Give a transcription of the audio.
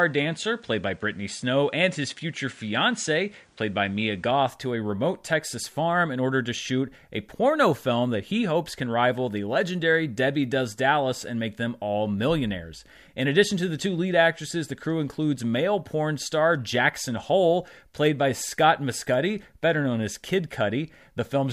dancer, played by Brittany Snow, and his future fiance, played by Mia Goth, to a remote Texas farm in order to shoot a porno film that he hopes can rival the legendary Debbie Does Dallas and make them all millionaires. In addition to the two lead actresses, the crew includes male porn star Jackson Hole, played by Scott Mescudi, better known as Kid Cudi, the film's